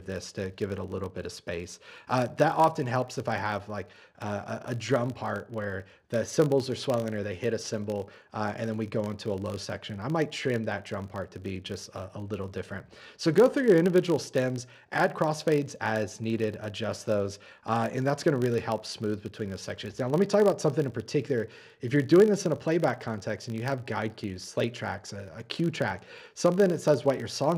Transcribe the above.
of this to give it a little bit of space. Uh, that often helps if I have like uh, a, a drum part where the cymbals are swelling or they hit a cymbal and then we go into a low section. I might trim that drum part to be just a, a little different. So go through your individual stems, add crossfades as needed, adjust those, uh, and that's going to really help smooth between those sections. Now, let me talk about something in particular. If you're doing this in a playback context and you have guide cues, slate tracks, a, a cue track, something that says what your song